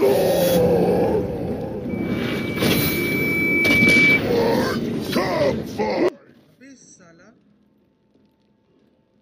one top five अबे साला